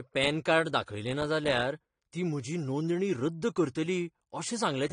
pan card दाखयलें ना जाल्यार ती म्हजी नोंदणी रद्द करतली अशें सांगलें